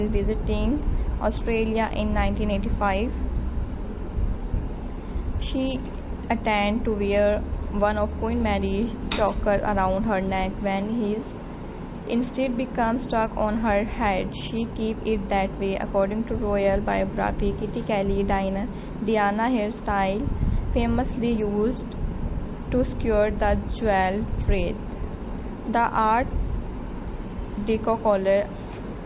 visiting australia in 1985 she attend to wear one of queen mary's chokers around her neck when his instead become stuck on her head. She keep it that way. According to royal biography Kitty Kelley, Diana, Diana hairstyle famously used to secure the jewel wreath. The art deco collar